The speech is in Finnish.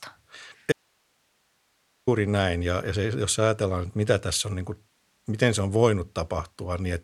juuri näin ja, ja se, jos ajatellaan, että mitä tässä on niin kuin miten se on voinut tapahtua, niin